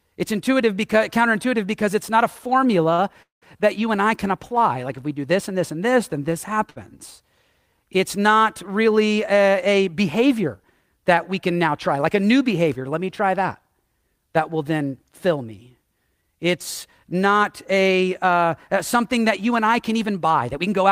It's intuitive because, counterintuitive because it's not a formula that you and I can apply. Like if we do this and this and this, then this happens. It's not really a, a behavior that we can now try, like a new behavior. Let me try that. That will then fill me. It's not a uh, uh, something that you and I can even buy, that we can go